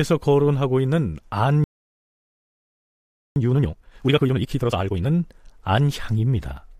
거론하고 있는 안유는요. 우리가 그 이름을 익히 들어서 알고 있는 안향입니다.